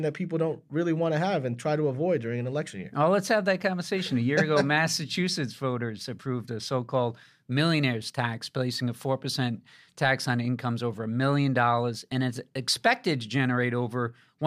that people don't really want to have and try to avoid during an election year. Oh, let's have that conversation. A year ago, Massachusetts voters approved a so called millionaires tax, placing a 4% tax on incomes over a million dollars, and it's expected to generate over